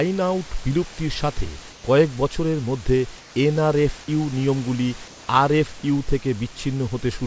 line out বিলুপ্তির সাথে, কয়েক বছরের মধ্যে, এন.আর.এফ.ইউ নিয়মগুলি আর.এফ.ইউ থেকে বিচ্ছিন্ন হতে শুরু